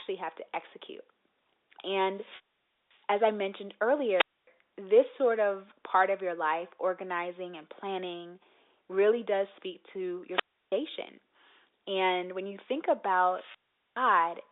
have to execute. And as I mentioned earlier, this sort of part of your life, organizing and planning, really does speak to foundation. And when you think about God